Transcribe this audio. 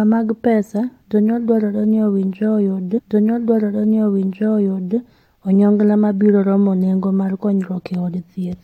mag pesa, jonyuol dwarore ni owinjre e yudo onyongla ma biro romo nengo mar konyruok e od thieth.